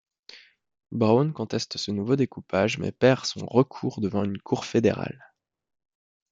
Brown conteste ce nouveau découpage mais perd son recours devant une cour fédérale.